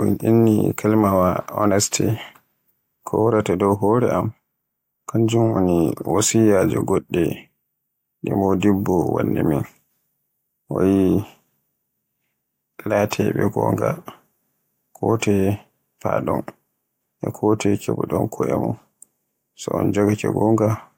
un inni kalimaawa "honesty" ko waraata dow hore am kanjum woni wasiyyaje goɗɗe ɗe modibbo wanni min o yi'i laate ɓe gonga ko toye fa'aɗon e kotoye keɓu ɗon ko'e mon, so on jogaake gonga